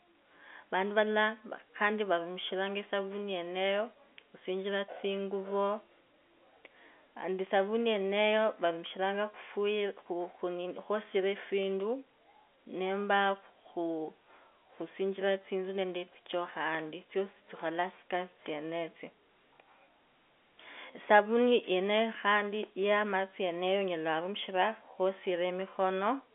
𝗐𝖺𝗌𝗂𝗇𝗃𝗂𝗋𝖺 𝗆𝗎𝗍𝗌𝗎 𝗈𝗇𝗒𝖺𝗅𝖺 𝗐𝖺𝗌𝗂𝗇𝗃𝗂𝗋𝖺 𝖾𝗍𝗌𝗂𝖼𝗁𝗎𝗎 𝗇𝖾𝗇𝖽𝖾 𝖾𝗌𝖺𝗏𝗎𝗇𝗂 𝗒𝖺𝗆𝖺𝗍𝗌𝗂 𝗒𝗈𝗌𝗂 𝗈𝗇𝗒𝖺𝗅𝗈 𝗄𝗁𝗎𝗋𝗎𝗆𝗎𝗌𝗁𝗂𝗋𝖺 𝗄𝗁𝗎𝗌𝗂𝗇𝗃𝗂𝗋𝖺 𝗈𝖿𝗂𝗇𝖽𝗎 𝗏𝖺𝗇𝗍𝗎 𝗏𝖺𝗅𝖺𝗅𝖺 𝗄𝗁𝖺𝗇𝖽𝗂 𝗏𝖺𝗏𝗎𝗆𝗂𝗌𝗁𝗂𝗋𝖺𝗇𝗀𝖺 𝗌𝖺𝗏𝗎𝗇𝗂 𝗒𝖾𝗇𝖾𝗒𝗈 𝗄𝗁𝗎𝗌𝗂𝗇𝗃𝗂𝗋𝗈 𝗍𝗌𝗂𝗇𝗀𝗎𝗋𝗎 𝗄𝗁𝖺𝗇𝖽𝗂 𝗌𝖺𝗏𝗎𝗇𝗂 𝗒𝖾𝗇𝖾𝗒𝗈 𝗏𝖺𝗋𝗎𝗆𝗂𝗌𝗁𝗂𝗋𝖺𝗇𝗀𝖺 𝗄𝗁𝗎𝖿𝗎𝗒𝗂 𝗄𝗁𝗎𝗇𝗂𝗇𝗂 𝗄𝗁𝗈𝗌𝗂𝗒𝖺 𝖾𝖿𝗂𝗇𝖽𝗎 𝗇𝗈𝗆𝖻𝖺 𝗄𝗁𝗎𝗎 𝗄𝗁𝗎𝗌𝗂𝗇𝗃𝗂𝗋𝗈 𝖾𝗍𝗌𝗂𝗍𝗌𝗎 𝗇𝖾𝗇𝖽𝖾 𝖾𝗍𝗌𝗂𝖼𝗁𝗈𝗈 𝗄𝗁𝖺𝗇𝖽𝗂 𝗍𝗌𝗎𝗌𝗂 𝗍𝗌𝗂𝗄𝗁𝗈𝗅𝖺𝖺 𝗍𝗌𝗂𝗄𝖺𝗌𝗂 𝗍𝗌𝖾𝗇𝖾𝗍𝗌𝗈 𝖲𝖺𝗏𝗎𝗇𝗂 𝗒𝖾𝗇𝖾𝗒𝗈 𝗒𝖺𝗆𝖺𝗍𝗌𝗂 𝗒𝖾𝗇𝖾𝗒𝗈 𝗈𝗇𝗒𝖺𝗅𝖺 𝗐𝖺𝗋𝗎𝗆𝗂𝗌𝗁𝗂𝗋𝖺 𝗄𝗁𝗈𝗌𝗂𝗒𝖺 𝖾𝗆𝗂𝗄𝗁𝗈𝗇𝗈.